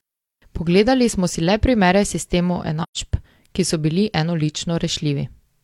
Pogledali smo si le primere sistemov enačb, ki so bili enolično rešljivi.